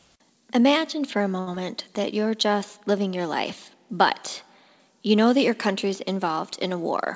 Imagine for a moment that you're just living your life, but you know that your country's involved in a war,